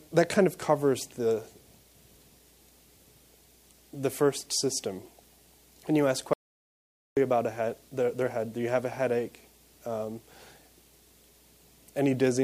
that kind of covers the, the first system. And you ask about a head, their, their head. Do you have a headache? um, any